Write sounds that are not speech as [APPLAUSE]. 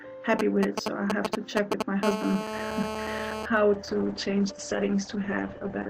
happy with it so I have to check with my husband [LAUGHS] how to change the settings to have a better